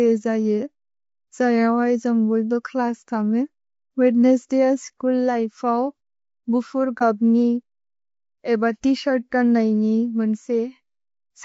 Day जये। जये वजम् बोल्दो क्लस् थमे। वेद्नेस्स् दय् अ स्छूल् लिफे औ। भुफुर् गब्नि। एब त्-शिर्त् कन् नैनि मुन्से